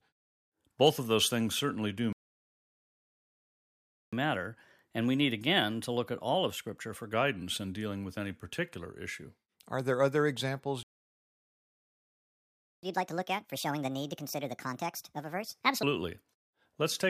Both of those things certainly do matter. And we need again to look at all of Scripture for guidance in dealing with any particular issue. Are there other examples you'd like to look at for showing the need to consider the context of a verse? Absolutely. Let's take